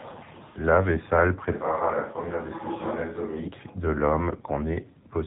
Là, Vésale prépara la première description anatomique de l'homme qu'on ait